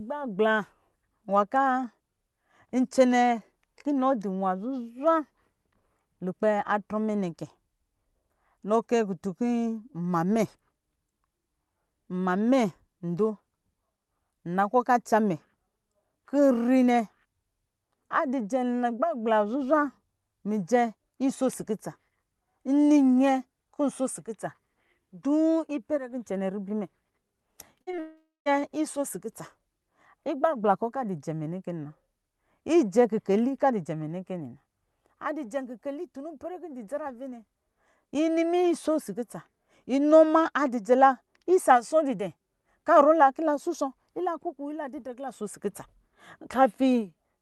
igba gbla wa ka ncɛnɛ kinɔ di nwa zuzwa lukpɛ atrɔ mɛ nɛ kɛ, nɔ kɛ kutu kii nmamɛ nmamɛ ndo nna kɔ̄ ka tsa mɛ kin nri nɛ adi jɛ ni gbagbla, zuzwa mi je iso si kutsa, nni nyɛ kun so si kutsa, duu ipɛrɛ kin cɛnɛn ribli mɛ imɛ nyɛ iso si kutsa igba gbla kɔ̄ adijɛ mɛ nɛ kɛnɛ na, adijɛ kikɛci tu kin di dzarave nɛ, ini minyɛ so si kutsa inɛɔ̄ ma dijɛla isa sɔ di dɛ̄, ka rɔ la kila shi shɔ ki la kuku kila didrɛ kila sho si kutsa ipɛrɛ